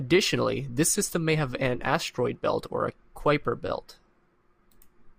Additionally, this system may have an asteroid belt or a Kuiper belt.